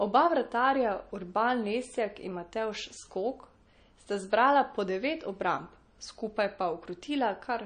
Oba vratarja, Urban Lesjak in Matevž Skok, sta zbrala po devet obramb, skupaj pa ukrotila kar